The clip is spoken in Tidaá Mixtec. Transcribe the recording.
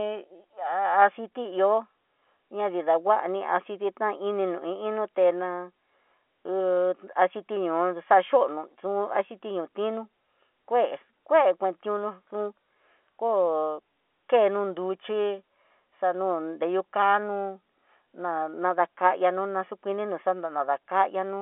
aciti ihó, ña nidanguani aciti ta ini no ini tená hooo aciti ñoo xhaxono aciti ño tinó kue kue kuantionó, nú koo he nun duxhii xanun ndeyu kanó na nadaka ihá no xukuini nó xanda danaka ihá